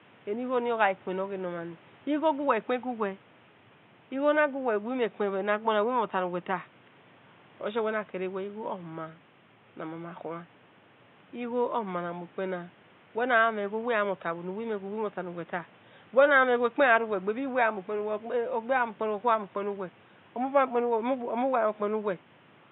ogu we oleshi uwe nakere igho ohuma am mekpen na uwenagha mihen igho ekpen gha ruwe egbe uwenaghel gah mhen igho obhiyuwe igha mueke pen nuwe omobor gha mukpen nuwe omowe gha